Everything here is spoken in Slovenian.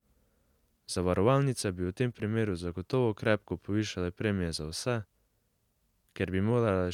Zavarovalnice bi v tem primeru zagotovo krepko povišale premije za vse, ker bi morale